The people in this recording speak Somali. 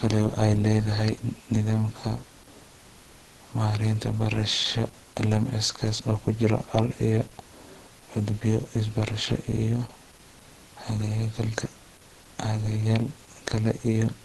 kale oo ay leedahay nidaamka maaraynta barasho (LMS), kaas oo ku jira CoL iyo cutubyo is-barasho, iyo hagayaal kale iyo